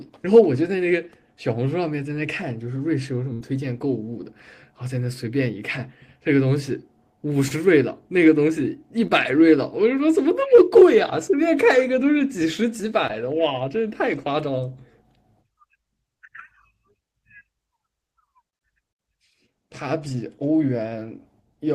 理。然后我就在那个小红书上面在那看，就是瑞士有什么推荐购物的，然后在那随便一看，这个东西五十瑞郎，那个东西一百瑞郎，我就说怎么那么贵啊？随便看一个都是几十几百的，哇，真是太夸张了。它比欧元